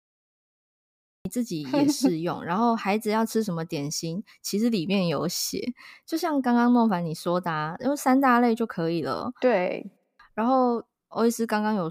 自己也 适用。然后孩子要吃什么点心，其实里面有写，就像刚刚孟凡你说的，因为三大类就可以了。对。然后欧医师刚刚有